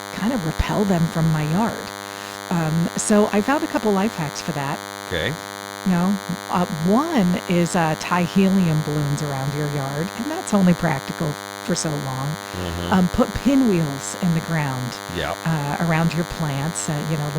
kind of repel them from my yard? Um, so I found a couple life hacks for that. Okay. You know, uh, one is uh, tie helium balloons around your yard, and that's only practical for so long. Mm-hmm. Um, put pinwheels in the ground yep. uh, around your plants. Uh, you know, the